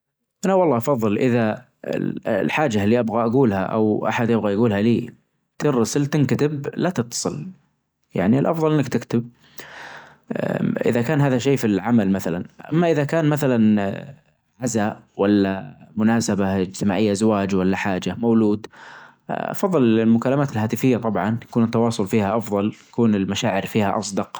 انا والله فضل اذا الحاجة اللي ابغى اجولها او احد يبغى يجولها ليتنرسل تنكتب لا تتصل يعني الافظل انك تكتب اذا كان هذا شي في العمل مثلا اما اذا كان مثلا عزا ولا مناسبة اجتماعية زواج ولا حاجة مولود افظل المكالمات الهاتفية طبعا يكون التواصل فيها افضل يكون المشاعر فيها اصدق.